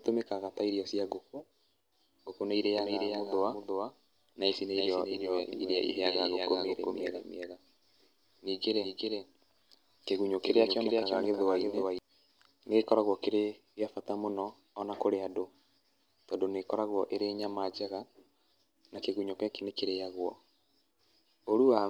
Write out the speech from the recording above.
nĩũtũmĩkaga ta irio cia ngũkũ. Ngũkũ nĩirĩaga mũthũa, na ici nĩ irio imwe iria iheaga ngũkũ mĩrĩ mĩega. Ningĩ-rĩ, kĩgunyũ kĩrĩa kĩonekaga gĩthũa-inĩ, nĩgĩoragwo kĩrĩ gĩa bata mũno ona kũrĩ andũ, tondũ nĩĩkoragwo ĩrĩ nyama njega, na kĩgunyũ gĩkĩ nĩkĩrĩagwo. Ũru wa